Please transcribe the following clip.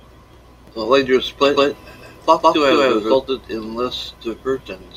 The later split thought to have resulted in less divergence.